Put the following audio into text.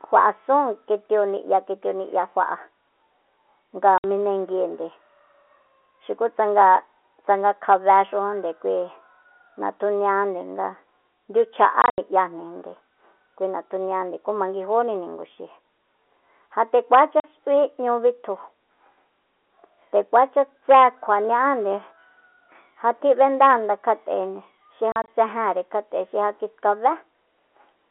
fa'asun kitiu ni'ya kitiu ni'ya fa'a ja menenguinde xukutsa tsanga- tsanga kjabexujande kui natjuniajande nga ndiuchja'a ni'yajninde kui natjuniande ku manguijúni ninguxi ja nde kuacha s'ui'ñu bitju nde kuacha tse kjua ña'ánde ja tjib'enda janda kjatende xi ja tsejenre kjat'e xi ja kiskabé